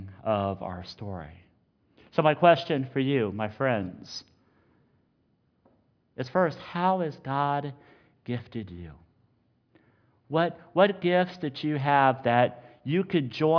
of our story. So, my question for you, my friends, is first, how has God gifted you? What, what gifts that you have that you could join